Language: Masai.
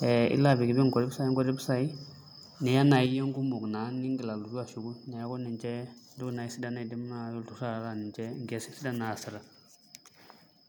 ilo apikipik nkuti pisai niya nai iyie nkumok naa niigil alotu ashuku neeku naa ninche intokitin naai sidan naidim naai olturrur ataa nkiasin sidan naasita.